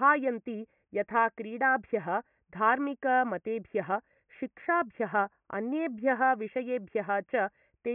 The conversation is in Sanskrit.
स्पृहयन्ति यथा क्रीडाभ्यः, धार्मिक मतेभ्यः, शिक्षाभ्यः, अन्येभ्यः विषयेभ्यः च,